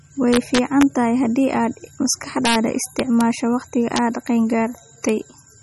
Way fiican tahay haddii aad maskaxdaada isticmaasho wakhtigan waad qeeyn gartaay